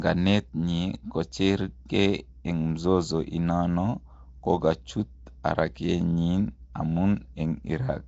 Panganetnyi kochernge en mzozo inano kokachut arakenenyi amun en iraq